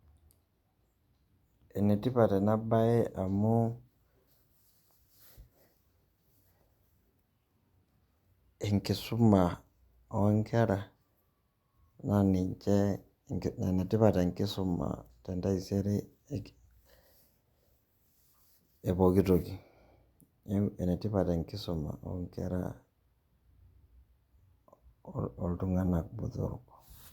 Enetipat ena baye amu enkisoma oonkera[paused] naa enetipat enkisoma tentaisere enye neeku ene tipat enkisoma too nkera ootoo iltung'anak botorok.